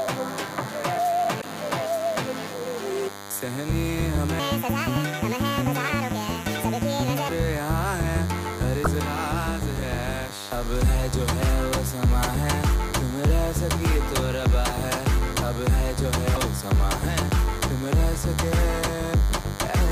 सहनी हमें सजा है हम हैं बाजारों के सबकी नजर यहाँ है हर राज है अब है जो है वो समा है तुम रह सकी तो रबा है अब है जो है वो समा है तुम रह सके